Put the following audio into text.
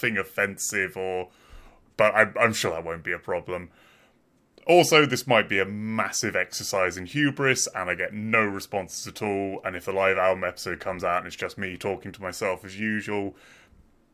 offensive or but I, I'm sure that won't be a problem. Also, this might be a massive exercise in hubris, and I get no responses at all. And if the live album episode comes out and it's just me talking to myself as usual,